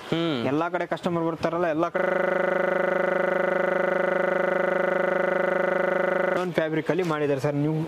ಎಲ್ಲಾ ಕಡೆ ಕಸ್ಟಮರ್ ಬರ್ತಾರಲ್ಲ ಎಲ್ಲಾ ಕಡೆ ಚಿನೋನ್ ಫ್ಯಾಬ್ರಿಕ್ ಅಲ್ಲಿ ಮಾಡಿದ್ದಾರೆ ಸರ್ ನ್ಯೂ